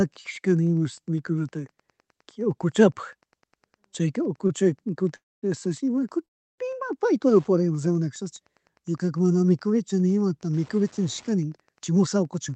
shakijashka nin imashuti mikunata ukuchapuk, chayka ukucha kutin ashashi ima paykuna purimun rimanakushashi ñuka mana mikunichu nimata mana mikunichu nishkani chay mosan ukucha,